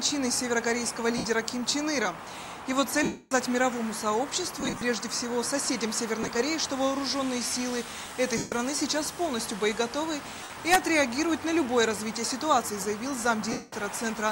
кончиной северокорейского лидера Ким Чен Ира. Его цель показать мировому сообществу и прежде всего соседям Северной Кореи, что вооруженные силы этой страны сейчас полностью боеготовы и отреагируют на любое развитие ситуации, заявил замдиректора Центра